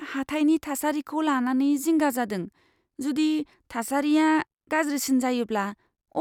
हाथाइनि थासारिखौ लानानै जिंगा जादों। जुदि थासारिया गाज्रिसिन जायोब्ला